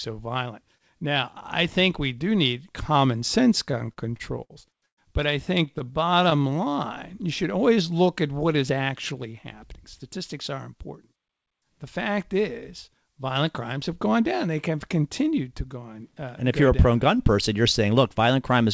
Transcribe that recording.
so violent. Now, I think we do need common sense gun controls. But I think the bottom line, you should always look at what is actually happening. Statistics are important. The fact is, violent crimes have gone down. They have continued to go on. Uh, and if you're a pro gun person, you're saying, look, violent crime has